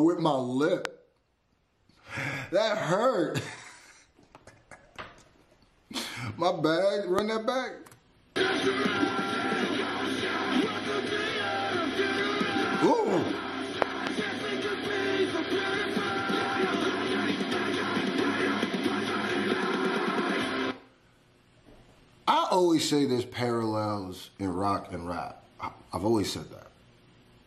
whipped my lip. That hurt. my bag, run that back. Ooh. always say there's parallels in rock and rap. I've always said that.